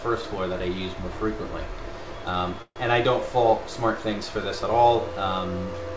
first floor that I use more frequently. Um, and I don't fault SmartThings for this at all. Um,